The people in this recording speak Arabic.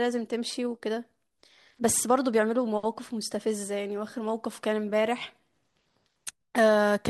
لازم تمشي وكده بس برضه بيعملوا مواقف مستفزة يعني واخر موقف كان امبارح آه